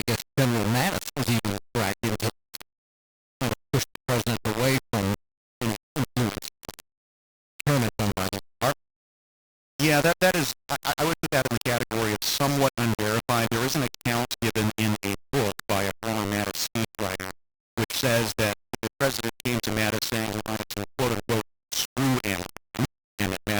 guess General Mattis was even dragged into this and kind of pushed the president away from any influence in a in a procurement done by his department. Yeah, that that is. I, I, would put that in the category of somewhat unverified. There is an account given in a book by a former Mattis speechwriter, which says that the president came to Mattis saying he wanted to quote unquote screw Amazon, and that Mattis